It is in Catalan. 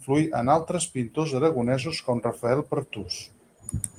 influí en altres pintors aragonesos com Rafael Pertús.